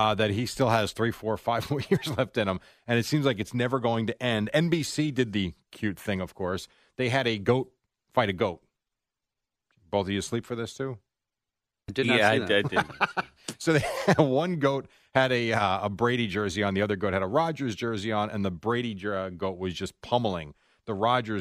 that he still has three, four, five more years left in him, and it seems like it's never going to end. NBC did the cute thing, of course. They had a goat fight a goat. Both of you sleep for this too. I did not yeah, I, that. I did. so they, one goat had a uh, a Brady jersey on, the other goat had a Rodgers jersey on, and the Brady uh, goat was just pummeling the Rodgers